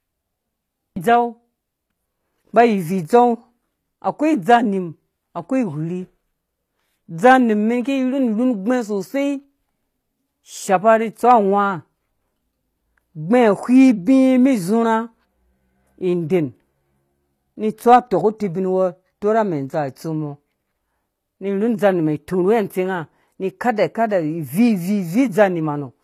Dzau mba vii dzau akwai zau nim akwai whiri dzau niim mɛn ki rhun. rhun gbɛ̃ sosei shapa rhi tsu awã gbɛ̃ whii bi mɛn zurha iden ni tsu atɔɔk ku tubin wɔ torh amɛ dzau ha tsu mɔ ni rhan udzau niimha turhu we atsɛnga ni kada kada vi vii vii dzau niimha nɔ